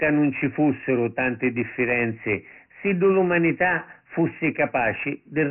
ca nun ci fussiru tanti diffirenzi siddu l’umanità fussi capaci di